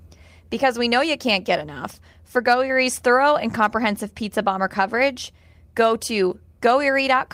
Because we know you can't get enough. For Go Erie's thorough and comprehensive pizza bomber coverage, go to goerie.com